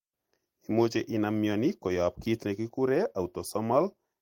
Imuche inam mioni koyop kit ne kigiguren autosomal